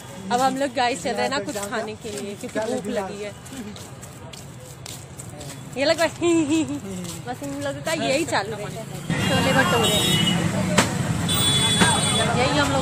अब हम लोग गाय चल रहे हैं ना कुछ खाने के लिए क्योंकि भूख लगी है ये लग रहा है बस इन लोगों का यही चालू है छोले भटूरे यही हम